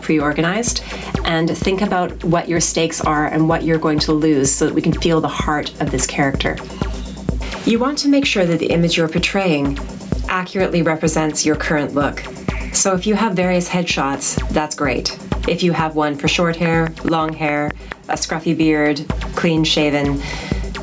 pre-organized? And think about what your stakes are and what you're going to lose so that we can feel the heart of this character. You want to make sure that the image you're portraying accurately represents your current look. So if you have various headshots, that's great. If you have one for short hair, long hair, a scruffy beard, clean shaven,